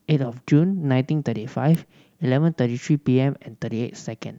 eight of Jun nineteen thirty five eleven thirty three P M and thirty eight seconds